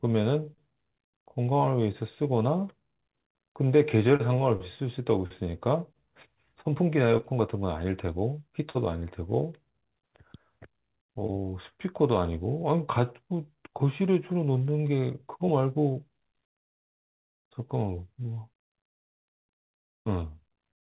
그러면은, 건강을 위해서 쓰거나, 근데 계절에 상관없이 쓸 수 있다고 했으니까, 선풍기나 에어컨 같은 건 아닐 테고, 히터도 아닐 테고, 어, 스피커도 아니고, 아니, 가지고 거실에 주로 놓는 게 그거 말고, 잠깐만, 뭐, 응,